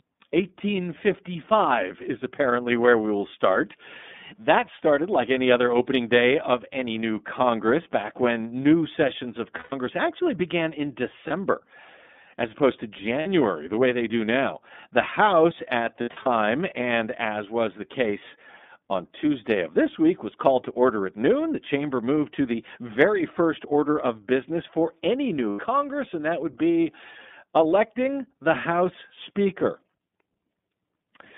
1855 is apparently where we will start. That started like any other opening day of any new Congress back when new sessions of Congress actually began in December as opposed to January, the way they do now. The House at the time, and as was the case on Tuesday of this week, was called to order at noon. The chamber moved to the very first order of business for any new Congress, and that would be electing the House Speaker.